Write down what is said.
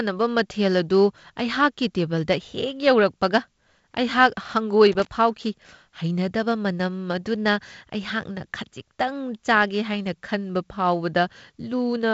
ꯆꯥꯅꯕ ꯃꯊꯦꯜ ꯑꯗꯨ ꯑꯩꯍꯥꯛꯀꯤ ꯇꯦꯕꯜꯗ ꯍꯦꯛ ꯌꯧꯔꯛꯄꯒ, ꯑꯩꯍꯥꯛ ꯍꯪꯒꯣꯏꯕ ꯐꯥꯎꯈꯤ ꯫ ꯍꯩꯅꯗꯕ ꯃꯅꯝ ꯑꯗꯨꯅ ꯑꯩꯍꯥꯛꯅ ꯈꯖꯤꯛꯇꯪ ꯆꯥꯒꯦ ꯍꯥꯏꯅ ꯈꯟꯕ ꯐꯥꯎꯕꯗ ꯂꯨꯅ